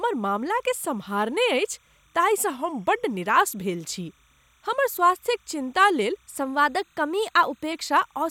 हमर मामलाकेँ सम्हारने अछि ताहिसँ हम बड्ड निराश भेल छी। हमर स्वास्थ्यक चिन्ता लेल संवादक कमी आ उपेक्षा